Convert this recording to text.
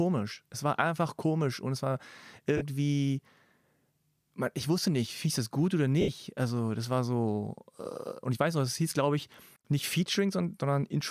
komisch. Es war einfach komisch und es war irgendwie, man, ich wusste nicht, finde ich das gut oder nicht. Also das war so, äh, und ich weiß noch, es hieß, glaube ich, nicht Featuring, sondern